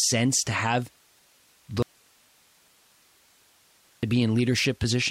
sense to have those to be in leadership positions?